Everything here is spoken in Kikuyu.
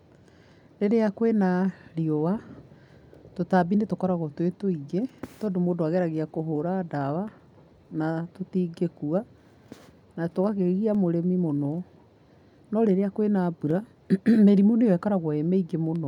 Rĩrĩa kwĩna riua, tũtambi nĩ tũkoragwo twĩ tũingĩ, tondũ mũndũ ageragia kũhũra ndawa na tũtingĩkua, na tũgakĩgia mũrĩmi mũno. No rĩrĩa kwĩna mbura, mĩrimũ niyo ĩkoragwo ĩ mĩingĩ mũno,